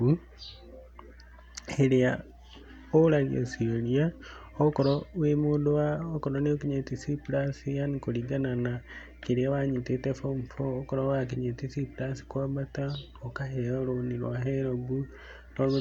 ĩrĩa ũragio ciũria okorwo wĩ mundũ wa okorwo nĩ ũkinyĩtie C+, yani kũringana na kĩrĩa wanyitĩte form four, okorwo nĩ wakinyĩtie C+ kwambata, ũkaheo rũni rwa herombu rwa